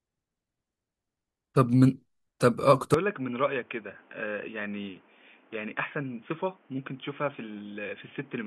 طب من طب اه كنت اقول لك من رايك كده آه يعني يعني احسن صفه ممكن تشوفها في ال... في الست اللي